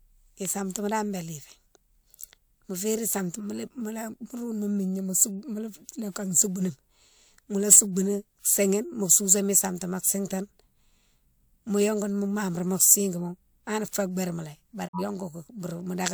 isantima dane bélé fé, mo férine santima, mola mo roumi migna mo soubouni, mo loh ka soubini mola soubouni sihine mo souséni santima sintane, mo yongou mo mabrama sikima hanne fé birmalé bare yongougou boure mo dakaké